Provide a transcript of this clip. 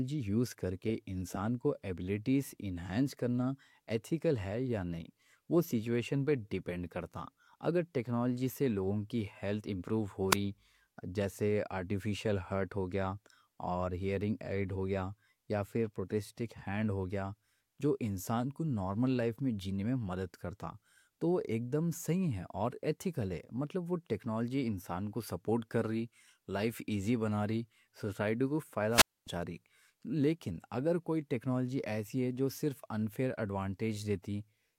یوز کرکے انسان کو ایبیلٹیز انہینس کرنا ایتھیکل ہے یا نہیں۔ وہ سیچویشن پر ڈیپینڈ کرتا۔ اگر ٹیکنالوجی سے لوگوں کی ہیلتھ امپروف ہو رہی، جیسے آرٹیفیشل ہارٹ ہو گیا اور ہیرنگ ایڈ ہو گیا یا پھر پروستھیٹک ہینڈ ہو گیا جو انسان کو نارمل لائف میں جینے میں مدد کرتا، تو وہ ایک دم صحیح ہے اور ایتھیکل ہے۔ مطلب، وہ ٹیکنالوجی انسان کو سپورٹ کر رہی، لائف ایزی بنا رہی، سوسائٹی کو فائدہ پہنچا رہی۔ لیکن اگر کوئی ٹیکنالوجی ایسی ہے جو صرف انفیر اڈوانٹیج دیتی،